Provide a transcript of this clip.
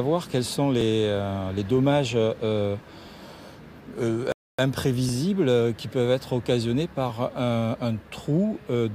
savoir quels sont les, euh, dommages euh, imprévisibles qui peuvent être occasionnés par un, un trou